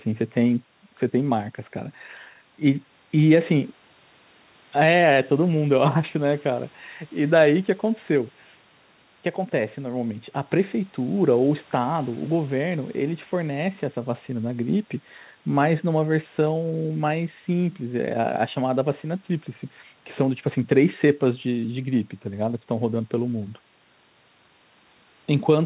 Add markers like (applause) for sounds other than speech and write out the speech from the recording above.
assim, você tem, você tem marcas, cara. E, e assim, é, é todo mundo, eu (laughs) acho, né, cara? E daí o que aconteceu? O que acontece normalmente? A prefeitura, ou o estado, o governo, ele te fornece essa vacina da gripe, mas numa versão mais simples, é a, a chamada vacina tríplice, que são do tipo assim, três cepas de, de gripe, tá ligado? Que estão rodando pelo mundo.